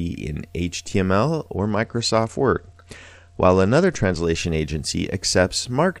in HTML or Microsoft Word, while another translation agency accepts